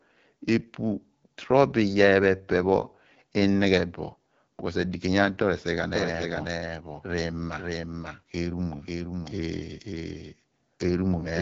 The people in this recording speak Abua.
epu torobo iyaar pho epe i/nighe bo because adigey adol r'esighe gham eepho r'ima ku erumom